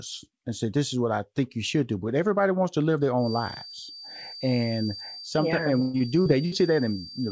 and say, this is what I think you should do. But everybody wants to live their own lives. And sometimes, yeah. and when you do that, you see that in you know,